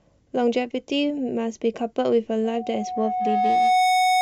longevity must be coupled with A life that is worth living